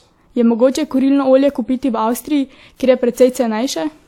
Je mogoče kurilno olje kupiti v Avstriji, kjer je precej cenejše?